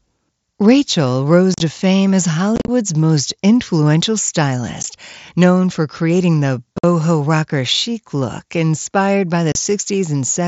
Rachel rose to fame as Hollywood's most influential stylist, known for creating the boho rocker chic look inspired by the 60s and